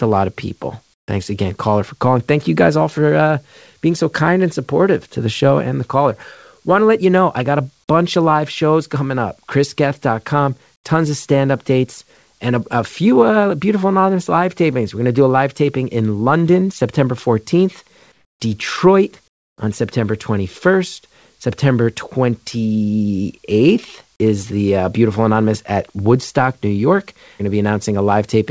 a lot of people. Thanks again, caller, for calling. Thank you guys all for uh, being so kind and supportive to the show and the caller. Want to let you know I got a bunch of live shows coming up. ChrisGethard.com, tons of stand up dates and a, a few uh, beautiful anonymous live tapings. We're going to do a live taping in London, September 14th, Detroit, on September 21st. September 28th is the uh, Beautiful Anonymous at Woodstock, New York. Going to be announcing a live taping